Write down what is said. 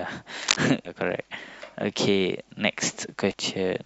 correct okay next question